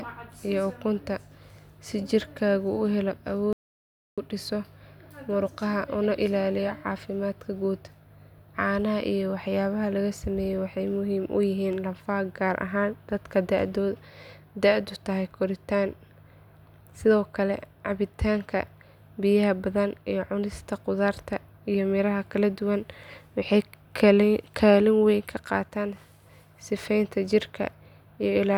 iyo ukunta si jidhkaagu u helo awood dhiso murqaha una ilaaliyo caafimaadka guud. Caanaha iyo waxyaabaha laga sameeyo waxay muhiim u yihiin lafaha gaar ahaan dadka da’doodu tahay koritaan. Sidoo kale cabitaanka biyaha badan iyo cunista khudaarta iyo miraha kala duwan waxay kaalin weyn ka qaataan sifeynta jirka iyo